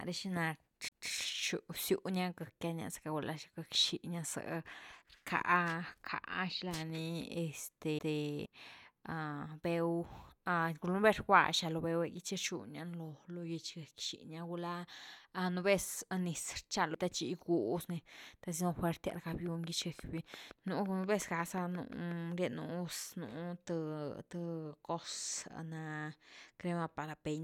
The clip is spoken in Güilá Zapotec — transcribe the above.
xina rsiuni-rsiunia gëckia, niazacka, gula gëcky xiñazë rcka xila ni este bew, primer rguaxa lo bew’w gy chi rxunia ni lo-lo gich gecki xiña, gula nú vez do niz rcha lo te chi giguz ni te sino fuertias rgabiuni gich gecki’vi, nú-nú vez ga za rienu gus, nú th-th cos za na crema para